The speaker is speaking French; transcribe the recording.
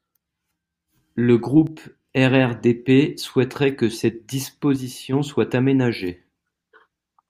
Le groupe RRDP souhaiterait que cette disposition soit aménagée.